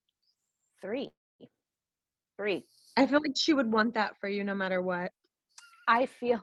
three. Three. I feel like she would want that for you no matter what. I feel